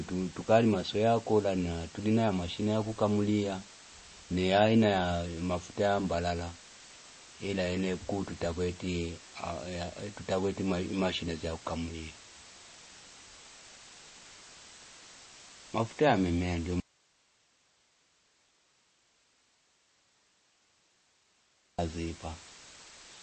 nutukali maso ya kola na tutulina ya mashine ya kukamulia. Ni aina ya mafute hamba lala. Ila eneku tutakweti mashine za kukamulia. Mafute hame mea ndiyo azipa.